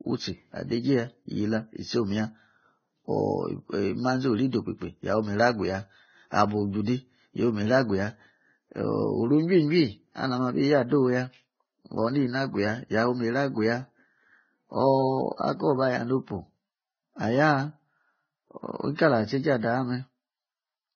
otsi adejie ya. yyielah isom ya oh! mazi ori de no kpikpi ya yom iri aguya, abuo ojude ya yom iri agu ya ooh oru juii, juii alama abi iyi adoya, ya yom iri agu ya oh! ako ubaya nopu ayaa' ikali wa tsejie aya mme